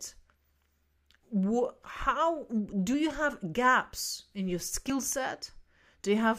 how do you have gaps in your skill set? Do you have